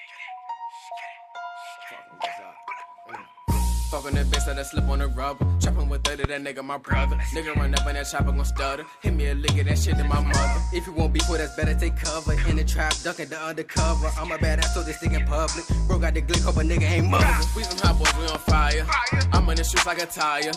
ass out. Fuckin' the bitch that I slip on the rubber. Choppin' with 30, that nigga my brother. Nigga run up in that chopper gon' stutter. Hit me a lick of that shit to my mother. If you want beef with that's better take cover. In the trap, duckin' the undercover. I'm a badass, so they stick in public. Bro got the glick, hope a nigga ain't mother. We some hot boys, we on fire. I'm in the streets like a tire.